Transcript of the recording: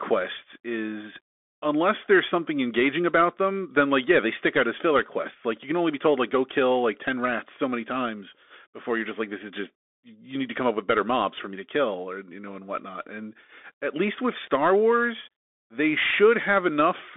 quests is unless there's something engaging about them, then like yeah, they stick out as filler quests. Like you can only be told like go kill like ten rats so many times before you're just like this is just you need to come up with better mobs for me to kill or you know and whatnot. And at least with Star Wars they should have enough